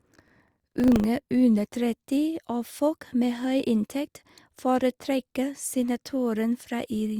Unge under 30 og folk med høy inntekt foretrekker senatoren fra